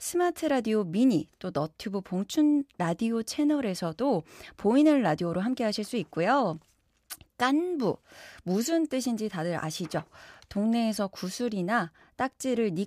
스마트 라디오 미니 또 너튜브 봉춘 라디오 채널에서도 보이는 라디오로 함께 하실 수 있고요. 깐부 무슨 뜻인지 다들 아시죠? 동네에서 구슬이나 딱지를